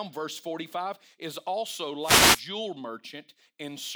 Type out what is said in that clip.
realm, verse 45, is also like a jewel merchant in search